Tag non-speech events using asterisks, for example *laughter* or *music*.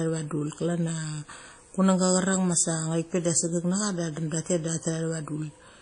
dul. Klan chia, kunangga chera ma sa ngthekpet da sedek nacha de *unintelligible* cha tet de tha tetha atha vei dul.